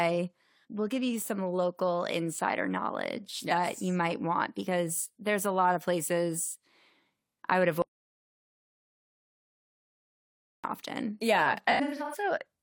way. We'll give you some local insider knowledge yes. that you might want because there's a lot of places I would often. Yeah. And there's also